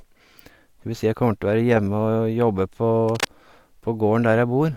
Det vil si, jeg kommer til å være hjemme og jobbe på på gården der jeg bor.